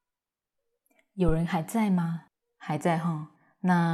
有人还在吗？还在哈？那